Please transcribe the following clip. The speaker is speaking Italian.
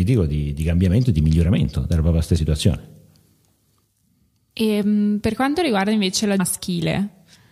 critico di, di cambiamento, di miglioramento della propria stessa situazione. E, ehm, per quanto riguarda invece maschile,